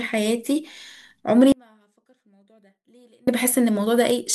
حياتي عمري بحس ان الموضوع ده ايه